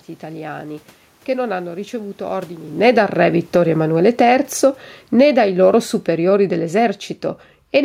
italiani, che non hanno ricevuto ordini né dal re Vittorio Emanuele III né dai loro superiori dell'esercito e